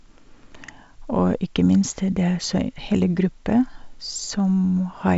Og ikke minst det er så e hele gruppe som har